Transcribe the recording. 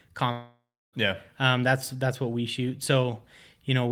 compound Yeah. Um, that's that's what we shoot. So, you know,